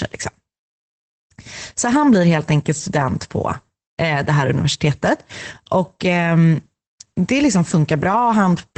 Liksom. Så han blir helt enkelt student på eh, det här universitetet. Och eh, det liksom funkar bra, han